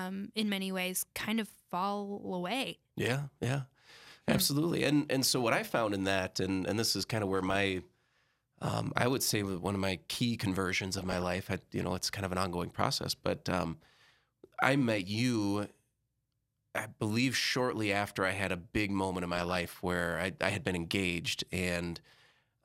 um, in many ways, kind of fall away. Yeah, yeah, hmm. absolutely. And and so what I found in that, and and this is kind of where my um, I would say one of my key conversions of my life. I, you know, it's kind of an ongoing process, but um, I met you. I believe shortly after I had a big moment in my life where I, I had been engaged, and